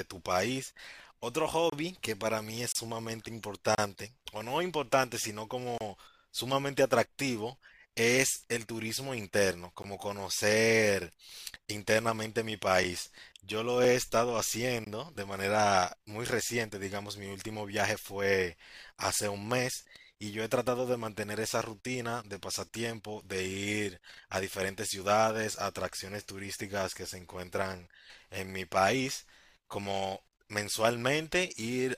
tu país. Otro hobby que para mí es sumamente importante, o no importante, sino como sumamente atractivo, es el turismo interno, como conocer, internamente en mi país. Yo lo he estado haciendo de manera muy reciente, digamos, mi último viaje fue hace un mes y yo he tratado de mantener esa rutina de pasatiempo, de ir a diferentes ciudades, a atracciones turísticas que se encuentran en mi país, como mensualmente ir